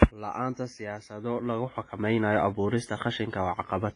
La'aanta siyaasado lagu xakameynayo abuurista qashinka waa caqabad.